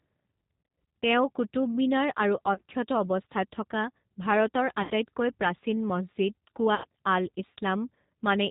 তেওঁ কুতুব মিনাৰ আৰু অক্ষত অৱস্থাত থকা ভাৰতৰ আটাইতকৈ প্ৰাচীন মছজিদ কুৱাত আল ইছলাম মানে